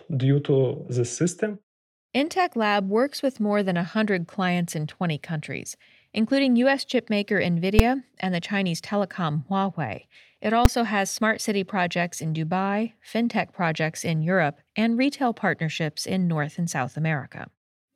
due to the system. NtechLab works with more than 100 clients in 20 countries, including US chipmaker Nvidia and the Chinese telecom Huawei. It also has smart city projects in Dubai, fintech projects in Europe, and retail partnerships in North and South America.